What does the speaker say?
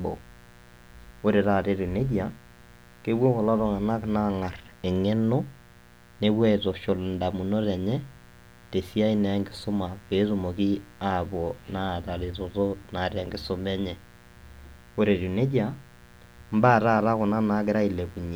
Ore taata etiu nejia kebuo kulo tunganak aangar engeno nabo nepuo aitushul indamunot enye esiai naa enkisuma peetumoki aataretoto tesiai enkisuma enye. Ore etiu nejia, imbaa taata kuna naagira ailebunyie